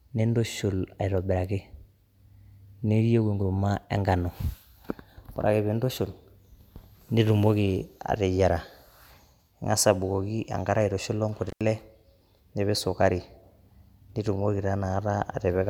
niintushul aitobiraki, neaku uyeu enkurumwa engano ,ore ake piintushul nitumoki aateyara, ing'as abukoki enkare aitushulo nkuti ile nipik esukarai nitumoki taa inakata atipika